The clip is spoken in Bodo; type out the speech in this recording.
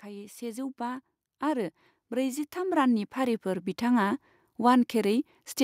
सेजौ बा आरो ब्रैजिथाम राननि फारिफोर बिथाङा वानखेरै